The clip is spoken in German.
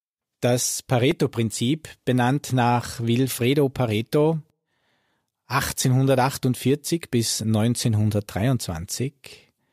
Das Pareto-Prinzip, benannt nach Wilfredo Pareto 1848 bis 1923,